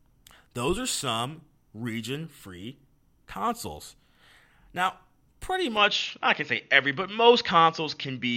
Those are some region free consoles. Now, pretty much, I can say every, but most consoles can be